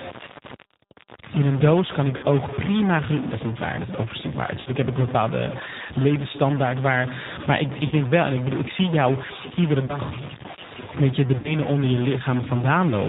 In een doos kan ik ook prima. Dat is niet waar. Dat is overigens niet waar. Natuurlijk heb ik een bepaalde levensstandaard waar. Maar ik, ik denk wel, en ik bedoel, ik zie jou iedere dag. Weet je, de benen onder je lichaam vandaan